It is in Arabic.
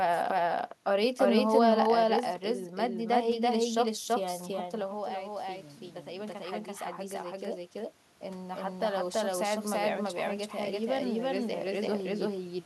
فقريت ان هو لا الرزق المادي ده هيجي للشخص يعني حتى لو هو قاعد فين يعني ده تقريبا كان حديث او حاجة زي كده ان حتى لو الشخص قاعد ما بيعملش حاجة تقريبا الرزق رزقه هيجي